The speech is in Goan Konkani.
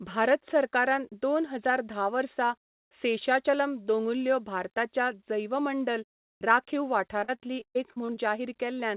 भारत सरकारान दोन हजार धा वर्सा सेशाचलम दोंगुल्ल्यो भारताच्या जैवमंडल राखीव वाठारांतली एक म्हूण जाहीर केल्ल्यान